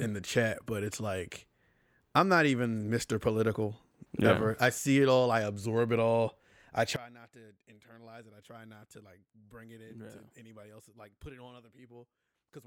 in the chat, but it's like I'm not even Mr. Political ever. I see it all. I absorb it all. I try not to internalize it. I try not to like bring it into yeah. anybody else. Like put it on other people because